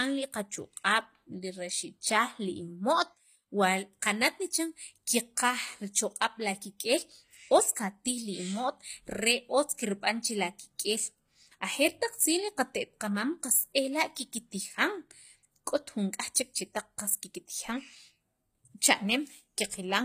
li qachoq'a'b li rax ichaj li imo't kiqaj richoq'ab' la kik'eel otz katij li imor re otz kirb'an che akik'eel kik'eel ajeer taq tziij li qate't qamam qas ela' kiktijan k'ot jun k'aj chek chetaq qas kiktijan cha'neem qaqilan